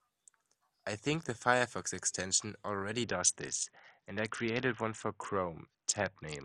I think the Firefox extension already does this, and I created one for Chrome, Tab